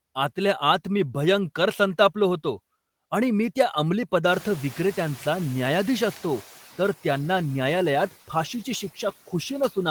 आतल्या आत मी भयंकर संतापलो होतो आणि मी त्या अमली पदार्थ विक्रेत्यांचा न्यायाधीश असतो तर त्यांना न्यायालयात फाशीची शिक्षा खुशीनं सुनावली